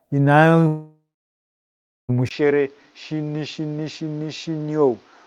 yi naa mushere shini shini shini shini oh. Mu